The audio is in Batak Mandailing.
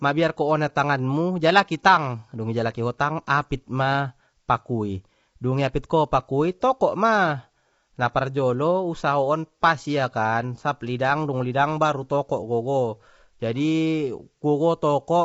mabiar ko ona tanganmu jalaki tang dung i jalaki ho tang apit ma paku i dung i apit ko paku i tokok ma, na parjolo usahoon pas ia kan sap lidang dung lidang baru tokok gogo jadi gogo tokok